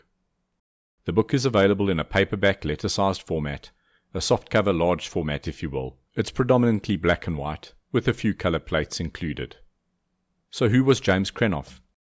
The book is available in a paperback letter sized format a softcover large format if you will. It's predominantly black and white, with a few color plates included. So, who was James Krenov?